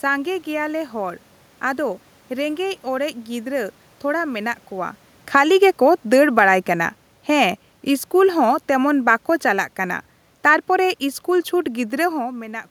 ᱥᱟᱸᱜᱮ ᱜᱮᱭᱟ ᱞᱮ ᱦᱚ ᱲ᱾ ᱟᱫᱚ ᱨᱮᱸᱜᱮᱡᱼᱚᱨᱮᱡ ᱜᱤᱫᱽᱨᱟᱹ ᱛᱷᱚᱲᱟ ᱢᱮᱱᱟᱜ ᱠᱚᱣᱟ ᱾ ᱠᱷᱟᱹᱞᱤ ᱜᱮᱠᱚ ᱫᱟᱹᱲ ᱵᱟᱲᱟᱭ ᱠᱟᱱᱟ, ᱦᱮᱸ ᱤᱥᱠᱩᱞ ᱦᱚᱸ ᱛᱮᱢᱚᱱ ᱵᱟᱠᱚ ᱪᱟᱞᱟᱜ ᱠᱟᱱᱟ ᱾ ᱛᱟᱨᱯᱚᱨᱮ ᱤᱥᱠᱩᱞ ᱪᱷᱩᱴ ᱜᱤᱫᱽᱨᱟᱹ ᱦᱚᱸ ᱢᱮᱱᱟᱜ